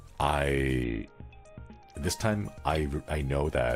I... This time, I, I know that